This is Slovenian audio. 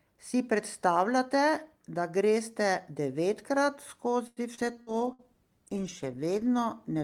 Si predstavljate, da greste devetkrat skozi vse to in še vedno ne